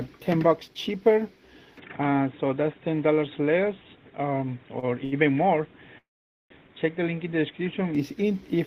10 bucks cheaper uh, so that's $10 less um, or even more check the link in the description is in, if